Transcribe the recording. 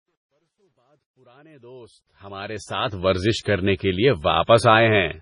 کہ برسوں بعد پرانے دوست ہمارے ساتھ ورزش کرنے کے لیے واپس آئے ہیں۔